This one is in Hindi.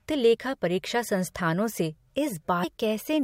लेखा परीक्षा संस्थानों से इस बात वे कैसे